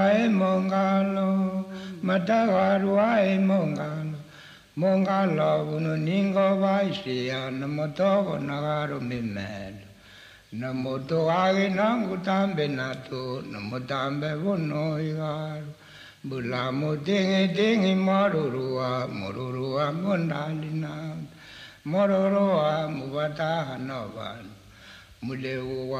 ုင်မင်္ဂလမတဝရဝိုင်မင်္ဂလမင်္ဂလဘုနုနင်္ဂောပါရှိယနမောတောနဂါရမိမေ namo to age nangu tambe nato namo tambe vono igaru bula mo dingi dingi morurua, morurua mondalina marurua muvata hanovan mule uwali